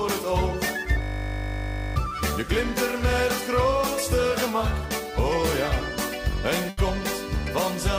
het oog. Je klimt er met het groot grootste gemak, oh ja, en komt vanzelf